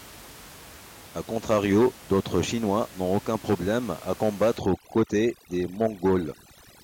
A contrario, d'autres Chinois n'ont aucun problème à combattre aux côtés des Mongols.